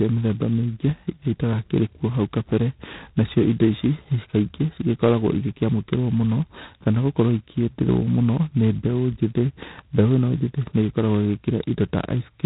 cia mĩthemba mĩingĩ irĩa itarakĩrĩ kuo hau kabere. Nacio indo ici kaingĩ cigĩkoragwo igĩkĩamũkĩrwo mũno kana gũkorwo ikĩenderwo mũno nĩ mbeũ njĩthĩ. Mbeũ ĩno njĩthĩ nĩ ĩgĩkoragwo ĩgĩkĩrĩa indo ta ice